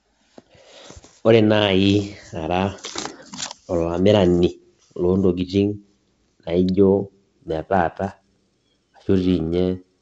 Ore nai ara olamirani lo ntokiting' naijo ne taata, ashu ninye